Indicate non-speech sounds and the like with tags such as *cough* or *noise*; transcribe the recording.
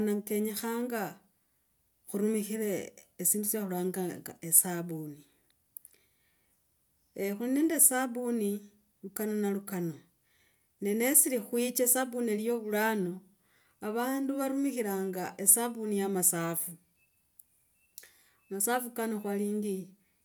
kenya khanga khurumikhire *hesitation* sindu syakhulanganga esabuni *hesitation* khuli nende esabuni lukano na lukano na nesiri khuicha sabuni lya vulana, avandu varumikhiranga esabuni ya masafu, masafu kano khwalingi